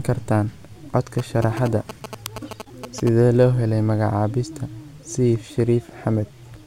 kartaan codka Sharaxaada, Sidee loo helay magacaabista Seif Sharif Hamad?